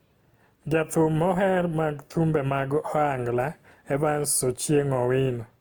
Ja thum moher mag thumbe mag ohangla, Evans Ocieng Owino,